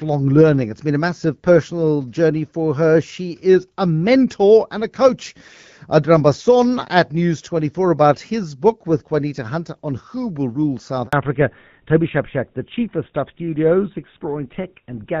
learning. It's been a massive personal journey for her. She is a mentor and a coach. Adriaan Basson at News 24 about his book with Qaanitah Hunter on who will rule South Africa. Toby Shapshak, the chief of Stuff Studios, exploring tech and